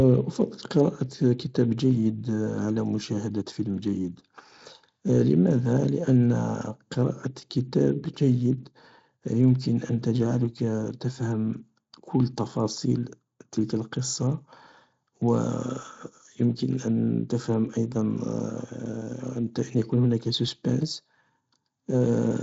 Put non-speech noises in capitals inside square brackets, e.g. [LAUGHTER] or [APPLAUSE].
﻿أفضل قراءة كتاب جيد على مشاهدة فيلم جيد، لماذا لأن قراءة كتاب جيد يمكن ان تجعلك تفهم كل تفاصيل تلك القصة و [HESITATION] يمكن ان تفهم أيضا [HESITATION] ان ت-يكون هناك سوسبانس. [HESITATION]